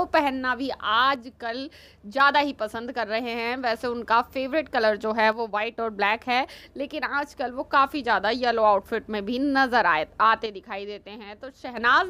पहनना भी आजकल ज़्यादा ही पसंद कर रहे हैं वैसे उनका फेवरेट कलर जो है वो वाइट और ब्लैक है लेकिन आजकल वो काफ़ी ज़्यादा येलो आउटफिट में भी नज़र आए आते दिखाई देते हैं तो शहनाज